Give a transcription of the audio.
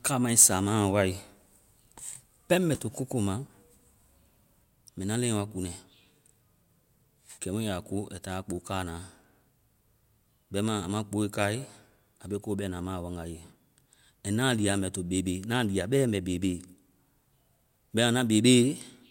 kamai samaa wai, pɛŋ mɛ to kooko ma, mbɛ na leŋ wa kuŋɛ kɛ mu a ya ko, ai ta a kpoo kaanaa. Bɛma a ma kpoe kae, a ne ko bɛna ma a waŋgaa ye. And na lia mɛ bebe. Na lia bɛ mɛ bebe. Bɛma na bebe,